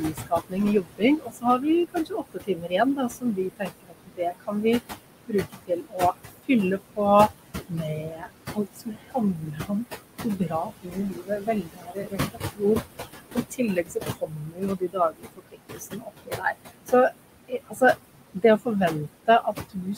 verdiskapning, og jobbing, og så har vi kanskje åtte timer igjen da, som vi tenker at det kan vi bruke til å fylle på med alt som handler om de bra tingene i livet, velvære, rekreasjon, og i tillegg så kommer jo de daglige forpliktelsene oppi der. Så eh, altså, det å forvente at du skal